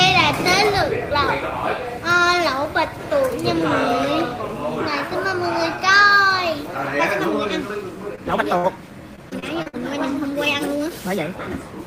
là tới lượt lẩu à, ờ, lẩu bịch tụi nha mọi người này xin mời mọi người coi và xin mời mọi người ăn lẩu bạch tuộc nãy giờ mình quay mình không quay ăn luôn á bởi vậy